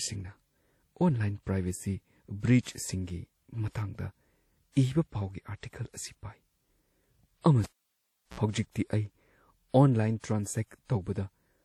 online privacy ꯕ꯭ꯔꯤꯆꯁꯤꯡꯒꯤ ꯃꯇꯥꯡꯗ ꯏꯕ ꯄꯥꯎꯒꯤ ꯑꯥꯔꯇꯤꯀꯜ ꯑꯁꯤ ꯄꯥꯏ, ꯑꯃꯁꯨꯡ ꯍꯧꯖꯤꯛꯇꯤ ꯑꯩ ꯑꯣꯟꯂꯥꯏꯟ ꯇ꯭ꯔꯥꯟꯖꯦꯛ ꯇꯧꯕꯗ